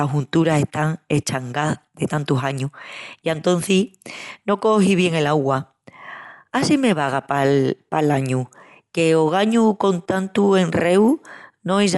junturas están eschangás de tantus añus i antocis no cogi bien el augua. Á si me vaga pal añu qu'ogañu con tantu enreu no ei